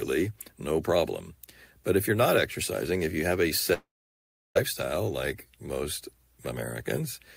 no problem. But if you're not exercising, if you have a sedentary lifestyle like most Americans,